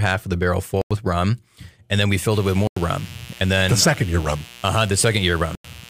half of the barrel full with rum, and then we filled it with more rum. And then the second year rum. Uh huh. The second year rum.